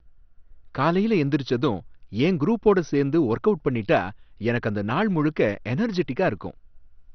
காலையில எந்திரிச்சதும் என் குரூப்போட சேர்ந்து வொர்க் அவுட் பண்ணிட்டா எனக்கு அந்த நாள் முழுக்க எனர்ஜெட்டிக்கா இருக்கும்.